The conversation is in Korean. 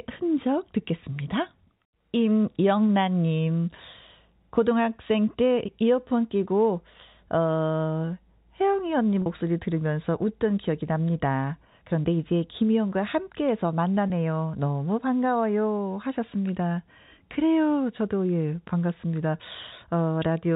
흔적 듣겠습니다. 임영란님 고등학생 때 이어폰 끼고 어, 혜영이 언니 목소리 들으면서 웃던 기억이 납니다. 그런데 이제 김희영과 함께해서 만나네요. 너무 반가워요. 하셨습니다. 그래요. 저도 예, 반갑습니다. 어, 라디오